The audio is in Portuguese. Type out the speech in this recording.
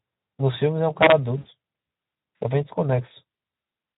nos filmes é um cara adulto. Fica bem desconexo.